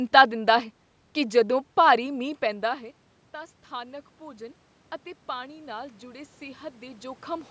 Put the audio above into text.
ਚਿੰਤਾ ਦਿੰਦਾ ਹੈ ਕੀ ਜਦੋਂ ਭਾਰੀ ਮੀਂਹ ਪੈਂਦਾ ਹੈ ਤਾਂ ਸਥਾਨਕ ਭੋਜਨ ਅਤੇ ਪਾਣੀ ਨਾਲ ਜੁੜੇ ਸਿਹਤ ਦੇ ਜੋਖ਼ਮ